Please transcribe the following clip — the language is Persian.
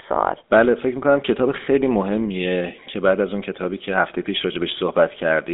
سوال بله فکر میکنم کتاب خیلی مهمیه که بعد از اون کتابی که هفته پیش راجبش صحبت کردیم